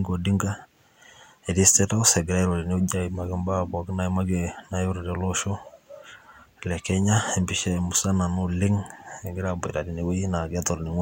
ginga odinga etii statehouse. egira aimaki ibaa pooki ele osho le kenya empisha musana ena oleng. egira aaboita tene wueji, naa ketoning'ote,